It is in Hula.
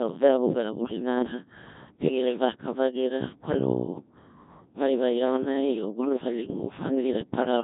or veavu veavu rinara pegere vakalagira kwalu voi voi aonai or gulu valigu famili repara